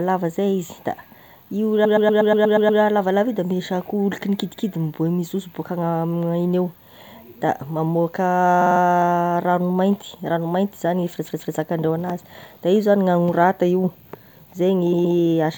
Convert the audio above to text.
lavalava zay izy, da io raha lavalava io da misy akoa olikiny kidikidy miboa- mizoso bôka ana- amign'igny eo, da mamoaka rano mainty, rano mainty zany fizakandreo anazy, da io zagny gn'anorata io, zay ny asa